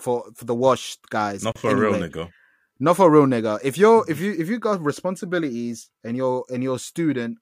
for for the washed guys. Not for anyway. a real nigga. Not for a real nigga. If you're hmm. if you if you got responsibilities and you're and you're a student,